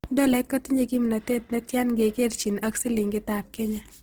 Tolait ko tinye kimnatet ne tyan ngekerchin ak silingiitap kenya